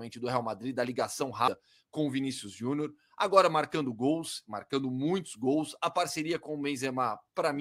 do Real Madrid, da ligação rápida com o Vinícius Júnior, agora marcando gols, marcando muitos gols. A parceria com o Benzema, para mim,